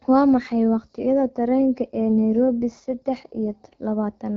waa maxay waqtiyada tareenka ee nairobi seddex iyo labaatanaad